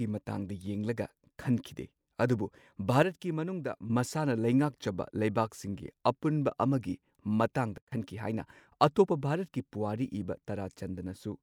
ꯃꯇꯥꯡꯗ ꯌꯦꯡꯂꯒ ꯈꯟꯈꯤꯗꯦ, ꯑꯗꯨꯕꯨ ꯚꯥꯔꯠꯀꯤ ꯃꯅꯨꯡꯗ ꯃꯁꯥꯅ ꯂꯩꯉꯥꯛꯆꯕ ꯂꯩꯕꯥꯛꯁꯤꯡꯒꯤ ꯑꯄꯨꯟꯕ ꯑꯃꯒꯤ ꯃꯇꯥꯡꯗ ꯈꯟꯈꯤ ꯍꯥꯏꯅ ꯑꯇꯣꯞꯄ ꯚꯥꯔꯠꯀꯤ ꯄꯨꯋꯥꯔꯤ ꯏꯕ ꯇꯥꯔꯥ ꯆꯟꯗꯅꯁꯨ